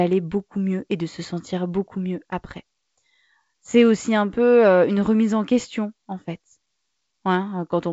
d'aller beaucoup mieux et de se sentir beaucoup mieux après. C'est aussi un peu euh, une remise en question en fait. Hein, quand on